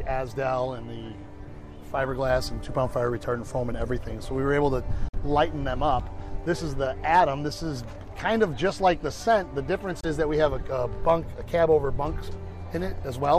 Azdel and the fiberglass and two pound fire retardant foam and everything. So we were able to lighten them up. This is the Atom. This is kind of just like the Scent. The difference is that we have a, a bunk, a cab over bunk in it as well.